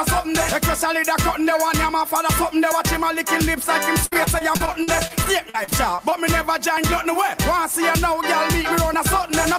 a something. There. Especially the cutting, the one yam for the something. They watch him a licking lips like him straight, so you're mutton there. Steak knife sharp, but me never join gluttony. Wanna see you now, girl, meet me on a something. Then now